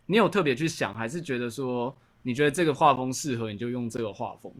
你有特别去想，还是觉得说你觉得这个画风适合你就用这个画风，